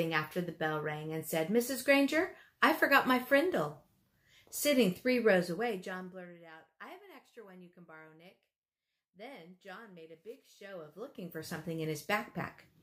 thing after the bell rang and said, Mrs. Granger, I forgot my frindle." Sitting three rows away, John blurted out, I have an extra one you can borrow, Nick. Then John made a big show of looking for something in his backpack.